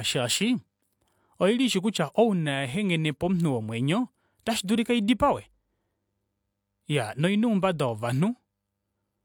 shaashi oili ishi kutya ouna ya enghene pomunhu womwenyo, ota shidulika idipawe. Iyaa! Noina oumbada wovanhu